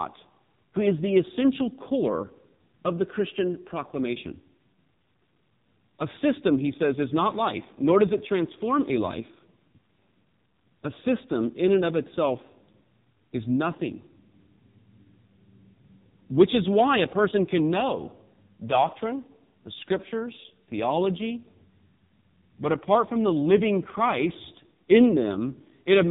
who is the essential core of the Christian proclamation. A system, he says, is not life, nor does it transform a life. A system, in and of itself, is nothing. Which is why a person can know doctrine the scriptures, theology. But apart from the living Christ in them, it